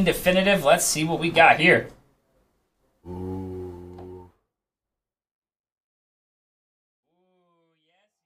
definitive. Let's see what we got here. Ooh, yes,